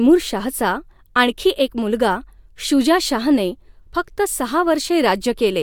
तैमूर शाहचा आणखी एक मुलगा शुजा शाहने, फक्त सहा वर्षे राज्य केले.